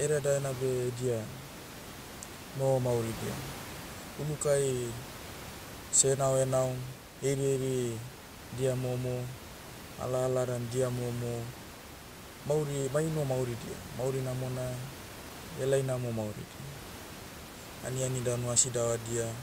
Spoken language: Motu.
Ereadaena beh edia, noho mauridia. Unukai, seh enaoenaom, heirieiri, dia momo, ala ala dan dia momo, mauri maino mauridia. Mauri namona, helai namo mauridia. Aniani danu asi davadia,